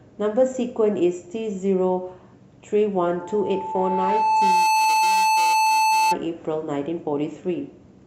number sequence is T zero three one two eight four nine T and the date of birth is nine April nineteen forty three